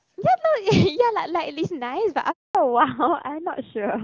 ya no ya like like it's nice but awhile I not sure